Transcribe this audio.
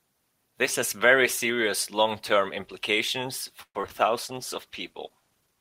This has very serious long-term implications for thousands of people.